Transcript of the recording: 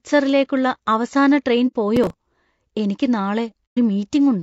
അമൃത്‌സറിലേക്കുള്ള അവസാന ട്രെയിൻ പോയോ? എനിക്ക് നാളെ ഒരു മീറ്റിംഗ് ഉണ്ട്.